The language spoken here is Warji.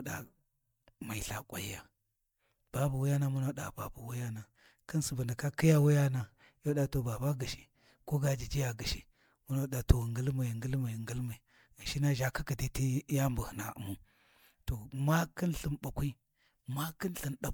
da me ltha kwanya Babu wuyana muna daa babu wuyana khin Subu ndaka khiya wuyana, yu ɗa to baba gyishi koga JiJiya gyishi, munada to ghi ngilmi ghi ngilmi ghi ngilmi, Ghinshina ʒha khikhidi ti yani bu hyina U’mau, to ma khin lthin ɓakwi, ma khin lthin